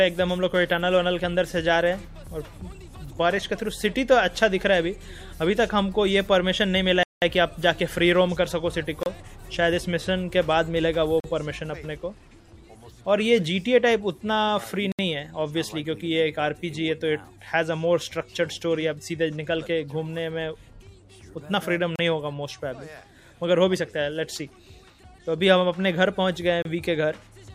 हैं एकदम हम लोग कोई टनल वनल के अंदर से जा रहे हैं और बारिश के थ्रू सिटी तो अच्छा दिख रहा है अभी अभी तक हमको ये परमिशन नहीं मिला है कि आप जाके फ्री रोम कर सको सिटी को शायद इस मिशन के बाद मिलेगा वो परमिशन अपने को और ये जी टी ए टाइप उतना फ्री नहीं है ऑब्वियसली क्योंकि ये एक आर पी जी है तो it has a more structured story अब सीधे निकल के घूमने में उतना फ्रीडम नहीं होगा मोस्ट पे अभी मगर हो भी सकता है लेट्स सी तो अभी हम अपने घर पहुंच गए हैं वी के घर